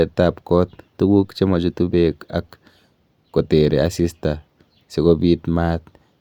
shebetab got tuguk nemochutu beek ak kotere asista sikobiit maat